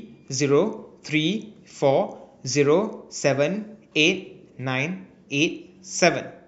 zero three four seven eight nine eight seven